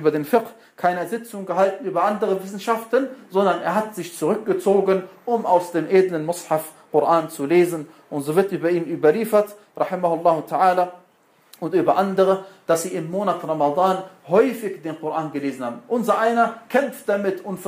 über den Fiqh, keine Sitzung gehalten über andere Wissenschaften, sondern er hat sich zurückgezogen, um aus dem edlen Mushaf Koran zu lesen. Und so wird über ihn überliefert, rahimahullah ta'ala, und über andere, dass sie im Monat Ramadan häufig den Koran gelesen haben. Unser einer kämpft damit und